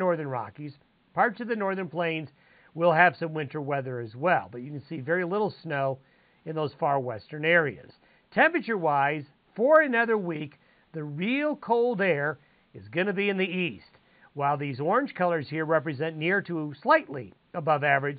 northern Rockies, parts of the northern plains will have some winter weather as well, but you can see very little snow in those far western areas. Temperature wise, for another week, the real cold air is going to be in the east while these orange colors here represent near to slightly above average